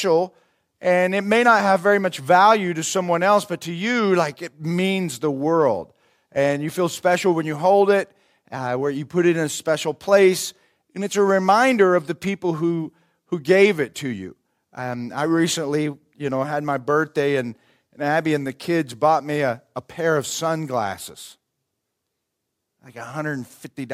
and it may not have very much value to someone else, but to you, like it means the world. And you feel special when you hold it, uh, where you put it in a special place. And it's a reminder of the people who, who gave it to you. Um, I recently, you know, had my birthday, and, and Abby and the kids bought me a, a pair of sunglasses like a $150